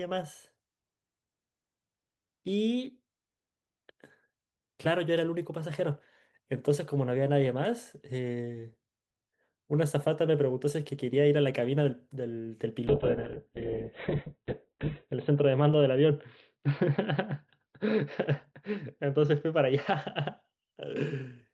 más. Y Claro, yo era el único pasajero. Entonces, como no había nadie más, eh, una azafata me preguntó si es que quería ir a la cabina del, del- del piloto de la- de- el centro de mando del avión. Entonces fui para allá.